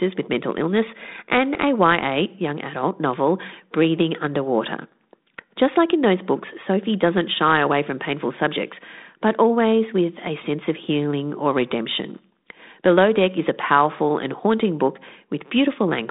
with mental illness, and a YA young adult novel, Breathing Underwater. Just like in those books, Sophie doesn't shy away from painful subjects, but always with a sense of healing or redemption. Below Deck is a powerful and haunting book with beautiful